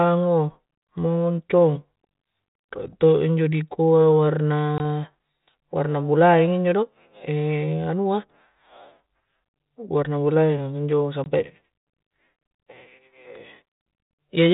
moncong riek to' injo dikua warna-warna bulaeng injo do anua warna bualeng injo mo sumpae ee iyaji